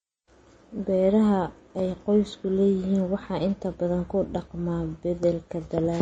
Beeraha ay qoysku leeyihiin waxay inta badan ku dhaqmaan beddelka dalagga.